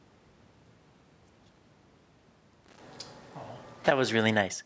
great catalyst for conversation. That was really nice.